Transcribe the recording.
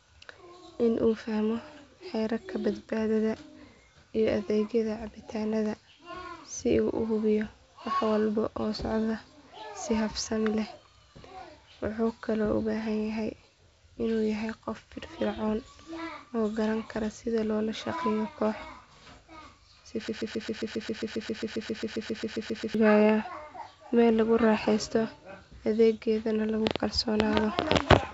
in uu fahmo xeerarka badbaadada iyo adeegyada cabitaanada si uu u hubiyo in wax walba u socdaan si habsami leh. Wuxuu kaloo u baahan yahay inuu yahay qof firfircoon oo garan kara sida loola shaqeeyo koox. dhigaya meel lagu raaxeysto adeeggeedana lagu kalsoonaado.